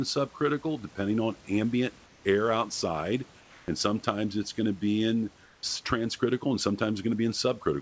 subcritical, depending on ambient air outside, and sometimes it's going to be in transcritical, and sometimes it's going to be in subcritical,